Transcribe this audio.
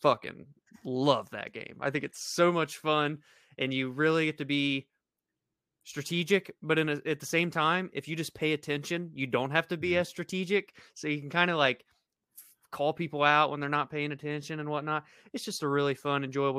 Fucking love that game. I think it's so much fun. And you really get to be strategic, but in a, at the same time, if you just pay attention, you don't have to be mm-hmm. as strategic. So you can kind of like call people out when they're not paying attention and whatnot. It's just a really fun, enjoyable